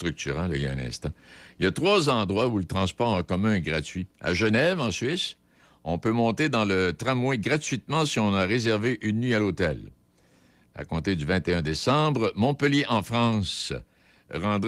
structurant là, il y a un instant. Il y a trois endroits où le transport en commun est gratuit. À Genève, en Suisse, on peut monter dans le tramway gratuitement si on a réservé une nuit à l'hôtel. À compter du 21 décembre, Montpellier en France rendra